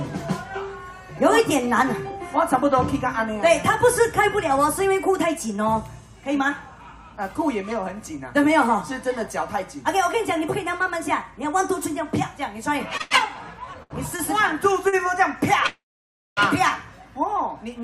有一点难。我差不多可以开安利对他不是开不了哦，是因为裤太紧哦。可以吗？啊，裤也没有很紧啊，都没有哈，是真的脚太紧。OK，我跟你讲，你不可以这样慢慢下，你要 one two three 这样啪，这样你穿，你试试。one two three four，这样啪啪。哦，你